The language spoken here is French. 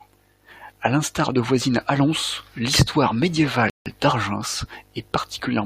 À l'instar de voisine Allons, l'histoire médiévale d'Argens est particulièrement